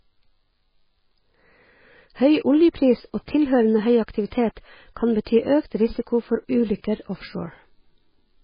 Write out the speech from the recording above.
Høy oljepris og tilhørende høy aktivitet kan bety økt risiko for ulykker offshore.